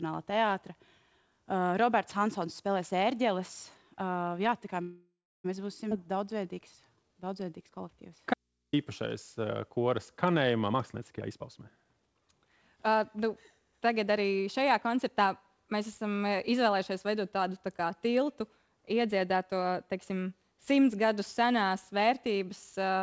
Nacionālā teātra. Uh, Roberts Hansons spēlēs ērģeles. Uh, jā, tā kā mēs būsim daudz, daudzveidīgs, daudzveidīgs kolektīvs. Kas īpašais uh, koras kanējumā, mākslinieckajā izpausmē? Uh, nu, tagad arī šajā koncertā mēs esam uh, izvēlējušies veidot tādu tā kā, tiltu, iedziedāt to, teiksim, uh, simts gadus senās vērtības uh,